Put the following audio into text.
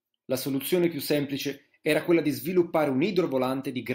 La soluzione più semplice era quella di sviluppare un idrovolante di